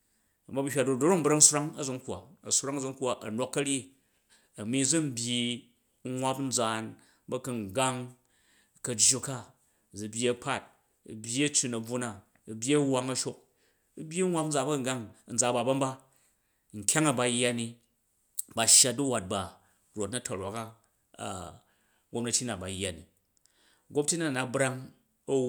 Ama ba̱ hywa de ryok n bak nswrang a̱zumkwa a̱swrang a̱zunkwa a̱ nok ka̱rgyi a̱ mi zun bgyi nwap nzaan ba̱gangomg ka̱jju ka, zʉ bgyi a̱kpat, u̱ bgyi a̱cou na̱bvwu na, u̱ bgyi a̱wusong a̱shok, ʉ byyi nwap nzaan ba̱gngang nza a̱ ba ba̱n ba, nkyang a bayya ni ba shya du̱wat ba rot na̱ta̱rwak a̱ gomnati na ba yya ni. Gomnati na na brang a